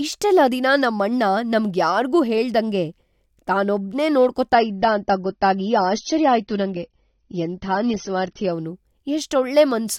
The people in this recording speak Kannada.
ಇಷ್ಟೆಲ್ಲ ದಿನ ನಮ್ಮಣ್ಣ ನಮ್ಗ್‌ ಯಾರ್ಗೂ ಹೇಳ್ದಂಗೆ ತಾನೊಬ್ನೇ ನೋಡ್ಕೋತಾ ಇದ್ದ ಅಂತ ಗೊತ್ತಾಗಿ ಆಶ್ಚರ್ಯ ಆಯ್ತು ನಂಗೆ. ಎಂಥ ನಿಸ್ವಾರ್ಥಿ ಅವ್ನು...ಎಷ್ಟೊಳ್ಳೆ ಮನ್ಸು!